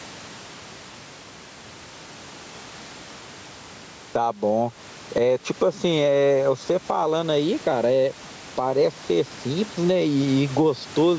Tá bom. É tipo assim, é, você falando aí, cara, é, parece ser simples, né? E, e gostoso